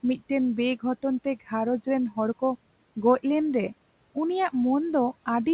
ᱢᱤᱫᱴᱟᱝ ᱵᱮᱼᱜᱷᱚᱴᱚᱱ ᱛᱮ ᱜᱷᱟᱨᱚᱸᱡᱽ ᱨᱮᱱ ᱦᱚᱲ ᱠᱚ ᱜᱚᱡ ᱞᱮᱱᱨᱮ ᱩᱱᱤᱭᱟᱜ ᱢᱚᱱ ᱫᱚ ᱟᱹᱰᱤ